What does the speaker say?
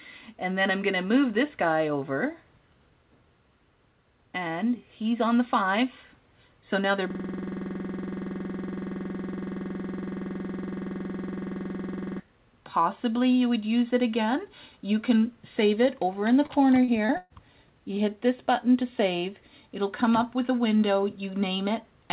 and then I'm going to move this guy over and he's on the five. So now they're possibly you would use it again, you can save it over in the corner here. You hit this button to save. It'll come up with a window. You name it, and then